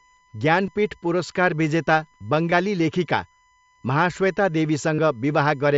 ज्ञानपीठ पुरस्कार विजेता बङ्गाली लेखिका महाश्वेता देवीसँग विवाह